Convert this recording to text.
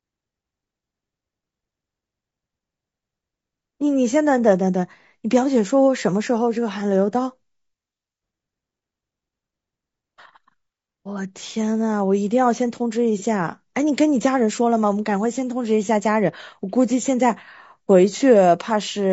你你先等等等等，你表姐说我什么时候这个函留到？我天呐，我一定要先通知一下。哎，你跟你家人说了吗？我们赶快先通知一下家人。我估计现在回去怕是